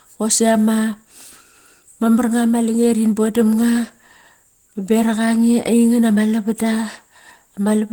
qosi ama mar nga ma lange rin bodam nga beraq ange, aingan ama lavan da, ama